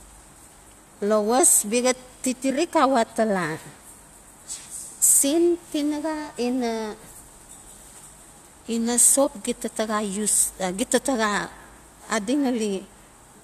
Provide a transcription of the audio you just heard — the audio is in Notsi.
Lowas biaxa titirik a we atala, sen tinaxa ina ina sop gite ta xa gita taxa adi ngali